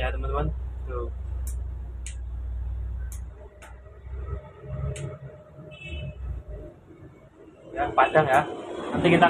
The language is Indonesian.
teman-teman tuh ya padang ya nanti kita